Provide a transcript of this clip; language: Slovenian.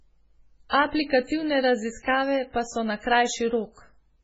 Aplikativne raziskave pa so na krajši rok.